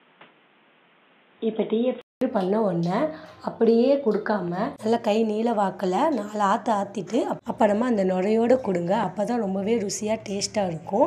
இப்போ டீயை ஃபில்ட்ரு பண்ண உடனே அப்படியே கொடுக்காம நல்லா கை நீள வாக்கில் நாலு ஆற்று ஆற்றிட்டு அப்புறமா அந்த நுரையோடு கொடுங்க அப்போ தான் ரொம்பவே ருசியாக டேஸ்ட்டாக இருக்கும்